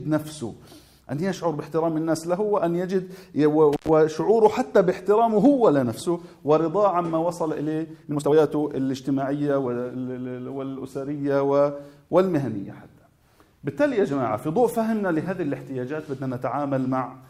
نفسه أن يشعر باحترام الناس له وأن يجد وشعوره حتى باحترامه هو لنفسه لنفسه ورضاه عما وصل إليه من مستوياته الاجتماعية والأسرية والمهنية حتى بالتالي يا جماعة في ضوء فهمنا لهذه الاحتياجات بدنا نتعامل مع